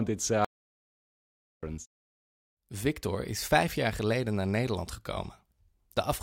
It's, uh, distance. Victor is vijf jaar geleden naar Nederland gekomen. De